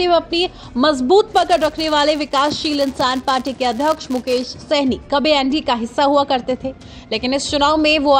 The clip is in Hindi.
में अपनी मजबूत पकड़ रखने वाले विकासशील इंसान पार्टी के अध्यक्ष मुकेश सहनी कभी एनडी का हिस्सा हुआ करते थे लेकिन इस चुनाव में वो